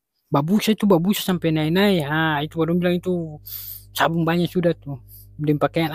babusa itu babusa sampe nae-nae. Ha itu baru dong bilang itu sabong banya sudah tu, deng pakiang